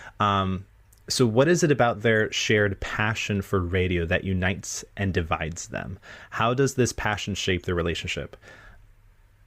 Um, so, what is it about their shared passion for radio that unites and divides them? How does this passion shape their relationship?